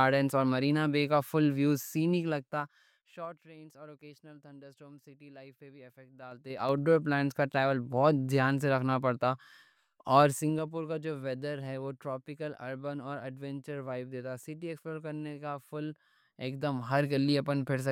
گارڈنز اور مرینا بے کا فل ویو سینک لگتا۔ شورٹ رینز اور اوکیشنل تھنڈر سٹرم سٹی لائف پہ بھی ایفیکٹ ڈالتے، آؤٹ ڈور پلانز کا ٹریول بہت جان سے رکھنا پڑتا۔ اور سنگاپور کا جو ویڈر ہے وہ ٹروپیکل، اربن اور ایڈونچر وائب دیتا، سٹی ایکسپلور کرنے کا فل ایک دم؛ ہر گلی اپن پھر